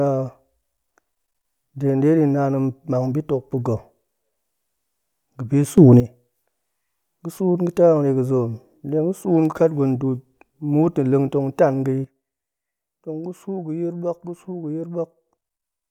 na nde dedin naan tong mang bitok pa̱ga̱ ga̱bi suuni, ga̱ suun ga̱ ta hangga̱de ga̱zoom de ga̱ suun ga̱ kat gwen du muut na̱ leng tong tan ga̱i nga̱ su ga̱ yir bak ga̱ su ga̱ yir bak